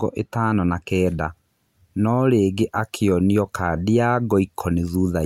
mĩrongo-ĩtano na kenda, no rĩngĩ akĩonio kandi ya ngoikoni thuthainĩ.